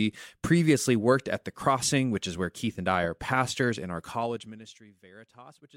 previously worked at The Crossing, which is where Keith and I are pastors, in our college ministry, Veritas, which